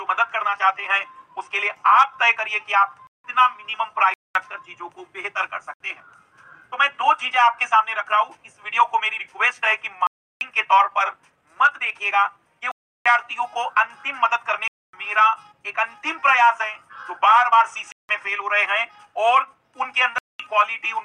मदद करना चाहते हैं उसके लिए आप तय करिए कि आप कितना मिनिमम प्राइस रखकर चीजों को बेहतर कर सकते हैं तो मैं दो चीजें आपके सामने रख रहा हूं इस वीडियो को मेरी रिक्वेस्ट है कि के तौर पर मत देखिएगा ये विद्यार्थियों को अंतिम मदद करने मेरा एक अंतिम प्रयास है जो बार बार सी में फेल हो रहे हैं और उनके अंदर क्वालिटी